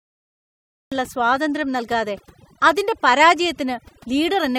സ്വാതന്ത്ര്യം നൽകാതെ അതിന്‍റെ പരാജയത്തിന് ലീഡര്‍ എന്നെ